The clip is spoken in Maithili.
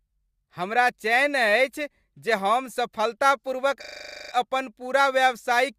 हमरा चैन अछि जे हम सफलतापूर्वक अपन पूरा व्यावसायिक